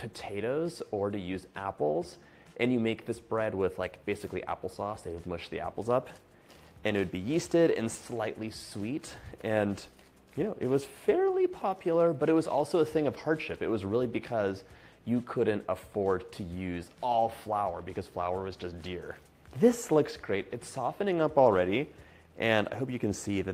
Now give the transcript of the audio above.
potatoes or to use apples. And you make this bread with like basically applesauce. They would mush the apples up and it would be yeasted and slightly sweet. And you know, it was fairly popular, but it was also a thing of hardship. It was really because you couldn't afford to use all flour because flour was just dear. This looks great. It's softening up already. And I hope you can see that